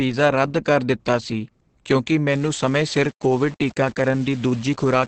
visa ਰੱਦ ਕਰ ਦਿੱਤਾ ਸੀ ਕਿਉਂਕਿ ਮੈਨੂੰ ਸਮੇਂ ਸਿਰ ਕੋਵਿਡ ਟੀਕਾਕਰਨ ਦੀ ਦੂਜੀ ਖ਼ੁਰਾਕ